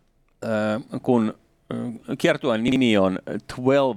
öö, kun kiertueen nimi on 12